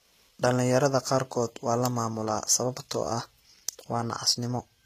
Dhallinyarada qaarkood waa la maamulaa sababtoo ah waa nacasnimo.